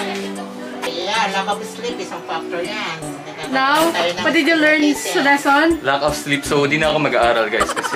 Kaya, lack of sleep isang factor yan. Now, what did you learn sa lesson? Lack of sleep. So, di na ako mag-aaral guys kasi